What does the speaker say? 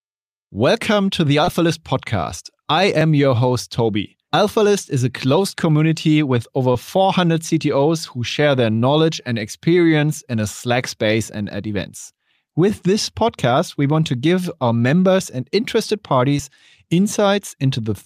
Welcome to the Alpha List podcast. I am your host, Toby. Alpha List is a closed community with over 400 CTOs who share their knowledge and experience in a Slack space and at events. With this podcast, we want to give our members and interested parties insights into the